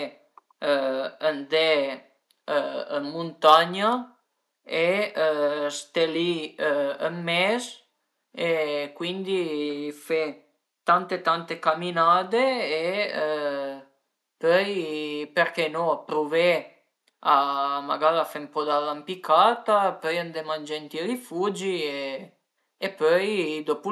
andé ën muntagna e ste li ün mes e cuindi fe tante tante caminade e pöi perché no pruvé magara a fe ën po d'arrampicata, pöi andé mangé ënt i rifugi e pöi dopu